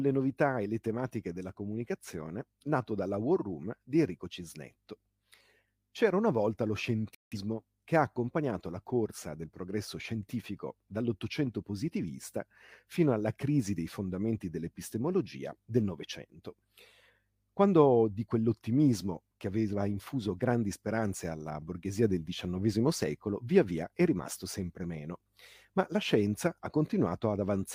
le novità e le tematiche della comunicazione, nato dalla War Room di Enrico Cisnetto. C'era una volta lo scientismo, che ha accompagnato la corsa del progresso scientifico dall'Ottocento positivista fino alla crisi dei fondamenti dell'epistemologia del Novecento. Quando di quell'ottimismo che aveva infuso grandi speranze alla borghesia del XIX secolo, via via è rimasto sempre meno. Ma la scienza ha continuato ad avanzare